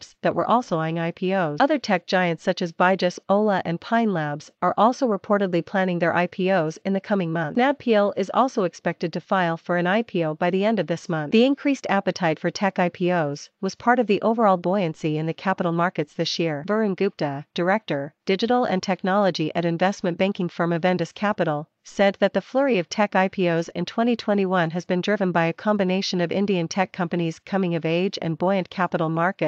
that were also eyeing IPOs. Other tech giants such as Byju's, Ola, and Pine Labs are also reportedly planning their IPOs in the coming months. Snapdeal is also expected to file for an IPO by the end of this month. The increased appetite for tech IPOs was part of the overall buoyancy in the capital markets this year. Mr. Varun Gupta, Director, Digital and Technology at investment banking firm Avendus Capital, said that the flurry of tech IPOs in 2021 has been driven by a combination of Indian tech companies coming of age and buoyant capital markets